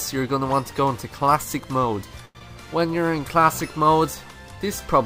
you're going to want to go into Classic Mode. When you're in Classic Mode, this